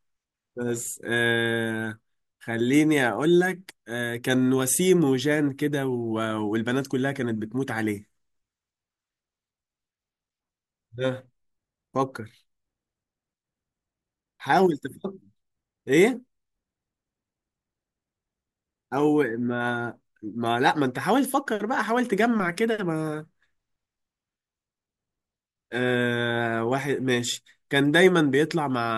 بس آه خليني اقول لك آه كان وسيم وجان كده و- والبنات كلها كانت بتموت عليه ده فكر حاول تفكر ايه او ما ما لا ما انت حاول تفكر بقى حاول تجمع كده ما آه واحد ماشي كان دايما بيطلع مع